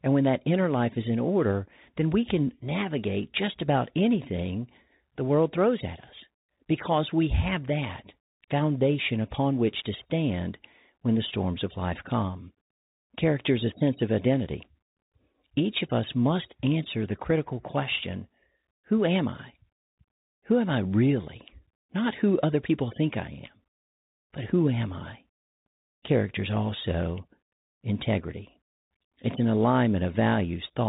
And when that inner life is in order, then we can navigate just about anything the world throws at us because we have that foundation upon which to stand when the storms of life come. Character is a sense of identity. Each of us must answer the critical question, who am I? Who am I really? Not who other people think I am, but who am I? Character's also integrity. It's an alignment of values,